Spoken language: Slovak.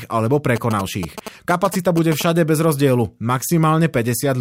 alebo prekonavších. Kapacita bude všade bez rozdielu, maximálne 50